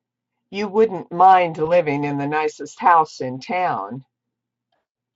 You wouldn't mind living in the nicest house in town.